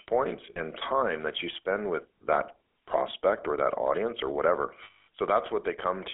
points and time that you spend with that prospect or that audience or whatever. So that's what they come to